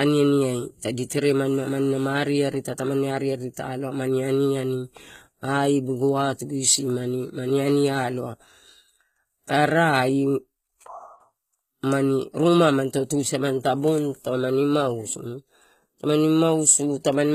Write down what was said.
aniania aibigu, atugu isimani mani ani aloa ta rai mani, ruma manito tusemani ta boni tamani mausu tamani